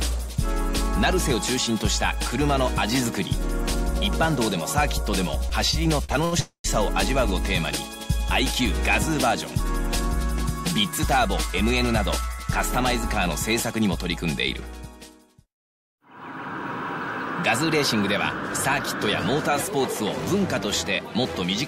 成瀬を中心とした車の味作り一般道でもサーキットでも走りの楽しさを味わうをテーマに IQ ガズーバージョンビッツターボ MN などカスタマイズカーの製作にも取り組んでいる。ガズーレーシングではサーキットやモータースポーツを文化としてもっと身近